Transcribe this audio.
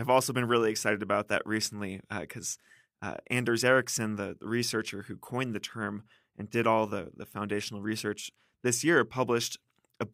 I've also been really excited about that recently because uh, uh, Anders Ericsson, the, the, researcher who coined the term and did all the, the foundational research this year, published a